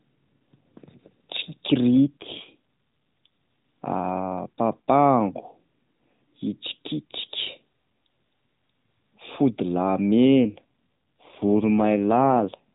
tsikirity, papango, itsikitsika, fodilahy mena, voromailala.